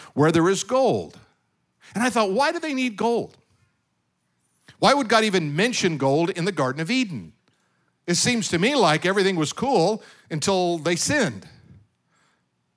where there is gold. And I thought, why do they need gold? Why would God even mention gold in the Garden of Eden? It seems to me like everything was cool until they sinned.